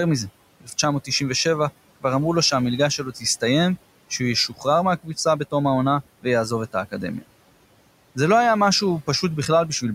מזה, ב-1997 כבר אמרו לו שהמלגה שלו תסתיים, שהוא ישוחרר מהקבוצה בתום העונה ויעזוב את האקדמיה. זה לא היה משהו פשוט בכלל בשביל